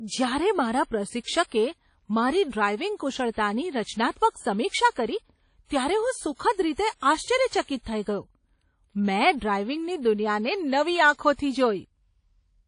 જ્યારે મારા પ્રશિક્ષકે મારી ડ્રાઇવિંગ કુશળતાની રચનાત્મક સમીક્ષા કરી ત્યારે હું સુખદ રીતે આશ્ચર્યચકિત થઈ ગયો. મેં ડ્રાઇવિંગની દુનિયાને નવી આંખોથી જોઈ.